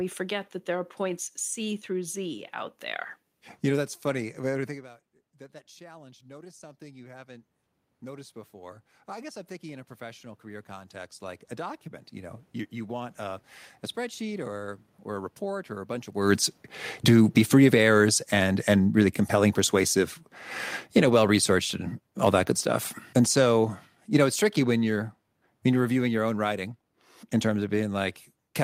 we forget that there are points C through Z out there. You know, that's funny. When I think about that, that challenge, notice something you haven't noticed before. I guess I'm thinking in a professional career context, like a document. You know, you, you want a, a spreadsheet or or a report or a bunch of words to be free of errors and and really compelling, persuasive, you know, well researched and all that good stuff. And so, you know, it's tricky when you're when you're reviewing your own writing in terms of being like kind